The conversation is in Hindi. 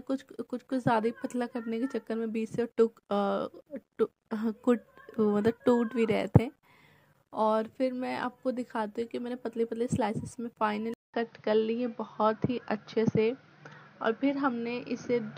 कुछ कुछ कुछ ज़्यादा ही पतला करने के चक्कर में बीच से टुक हाँ, कुट मतलब टूट भी रहे थे और फिर मैं आपको दिखाती हूँ कि मैंने पतले पतले स्लाइसेस में फाइनली कट कर लिए बहुत ही अच्छे से और फिर हमने इसे